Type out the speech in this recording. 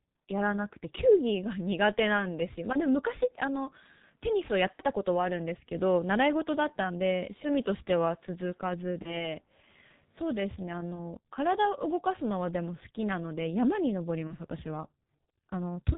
やらなくて、球技が苦手なんですよ。まあでも昔、あの、テニスをやったことはあるんですけど、習い事だったんで、趣味としては続かずで、そうですね、あの、体を動かすのはでも好きなので、山に登ります、私は。あの、登